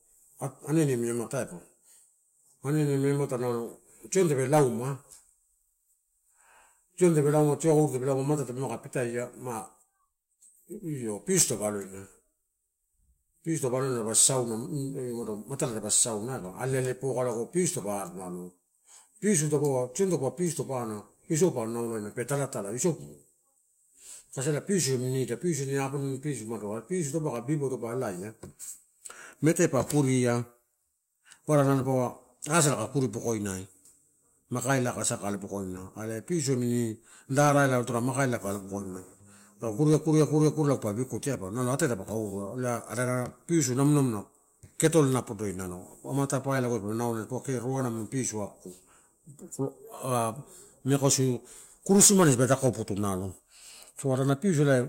aniani amini ama taipo. Aniani amata ela tioni tape lauma tio auru tape lauma amata tape kalama pitaia io. Pisu dapa aloina, pisu dapa aloina pisu tadapa aloina ma matalo dapa sasauina aiba, ale, ale bokailago pisu dapa alo. Pisu dapa, tioni taupa pisu taupe ana isou pa naulaina pe talatala kasi pisu amini nida. Pisun aponaida aikala. Are pisu before taupu kai kuri bokoina, maka ela aka sa kai alo bokoina, are pisu amini darai odorola maka ela pa alo bokoina. Tau kuria, kuria, kuria lago pa vikutia nalo ate dapaka irua ela adana pissu namu numu ketolola podoi nalo. Amata paibu dipoloua kee roroana adi pisu kee maika kukurisimani, dipa takoputu nalo, so adana pisu